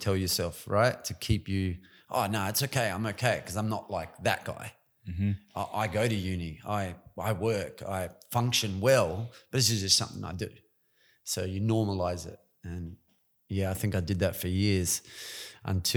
tell yourself, right? To keep you, oh, no, it's okay. I'm okay. Because I'm not like that guy. Mm-hmm. I, I go to uni, I, I work, I function well, but this is just something I do. So you normalize it. And yeah, I think I did that for years until